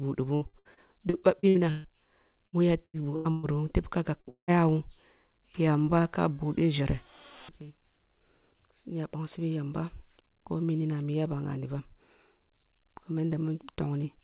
budu biwun duk ba bilna mu ya tigh bugh muriwun tebb ka gab kpawun yamba ka budi nzere kuma inyeba mbongsibi yamba ko min na iyaba nganibam munda mun tongni